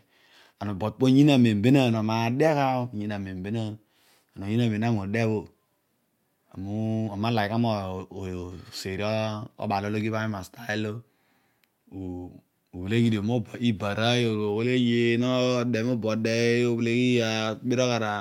but poyiin amen benaan obho ami nade gha oh, oyiin amen benaan and oyiin amen bhe ami udi bho, amu, ami na liki gha moseeri obaa lologhi obhemi ma stune olo, ubheleghi dio mibarooy oh, meru aghol eh yee node mobo ode oh, opelegh, obiregh ara